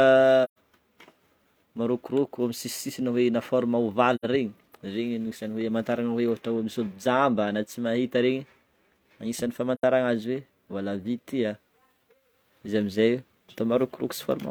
marokoroko amin'ny sisisisiny na hoe forme ovale regny, regny no isany hoe amantaragna hoe ohatra hoe misy ôlo jamba na tsy mahita regny agnisany famantarana azy hoe vola vy ity a, izy amize ato marokoroko sy forme